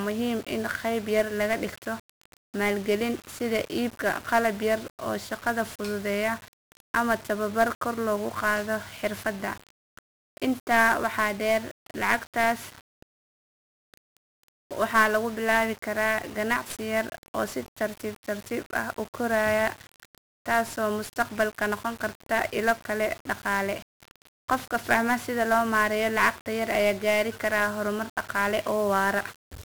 muhiim in qayb yar laga dhigto maalgelin sida iibka qalab yar oo shaqada fududeeya ama tababar kor loogu qaado xirfadda. Intaa waxaa dheer, lacagtaas waxaa lagu bilaabi karaa ganacsi yar oo si tartiib tartiib ah u koraya taasoo mustaqbalka noqon karta ilo kale oo dhaqaale. Qofka fahma sida loo maareeyo lacagta yar ayaa gaari kara horumar dhaqaale oo waara.